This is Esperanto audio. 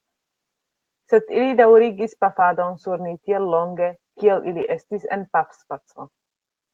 Sed, ili daŭrigis pafadon sur ni tiel longe, kiel ili estis en pafspaco.